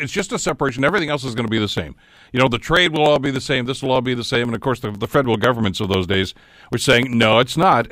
just a separation. Everything else is going to be the same. You know, the trade will all be the same. This will all be the same. And of course, the, the federal governments of those days were saying, no, it's not.